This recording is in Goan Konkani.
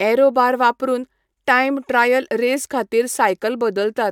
एरो बार वापरून, टाईम ट्रायल रेस खातीर सायकल बदलतात.